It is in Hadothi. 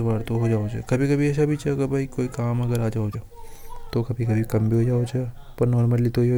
तो कभी-कभी काम भी हो जाओ। पर नॉर्मल डिलीवरी